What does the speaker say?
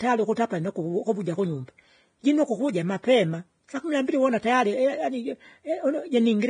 tayari ukuti apa noko ukuvuja kunyumba, jinokwa ukuvuja mapema, sakumi nambili uvona tayari ie- yanijo i- unejiningiling'ise,